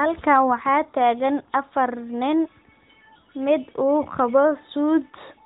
Halka waxa tagan afaar nin mid u wato suud